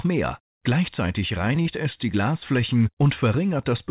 mehr. Gleichzeitig reinigt es die Glasflächen und verringert das